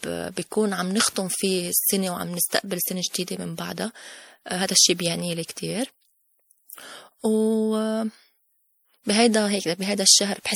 ب- بيكون عم نختُم في سنة وعم نستقبل سنة جديدة من بعدا هيدا الشّي بيعنيلي كتير، و بي هيدا هيك بي هيدا الشّهر